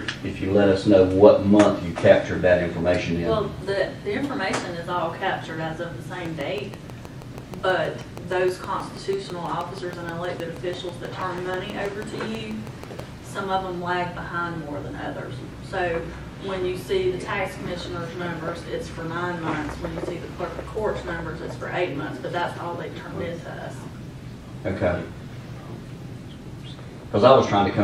if you let us know what month you captured that information in. Well, the, the information is all captured as of the same date, but those constitutional officers and elected officials that turn money over to you, some of them lag behind more than others. So when you see the tax commissioner's numbers, it's for nine months. When you see the clerk of court's numbers, it's for eight months, but that's all they turn in to us. Okay because I was trying to come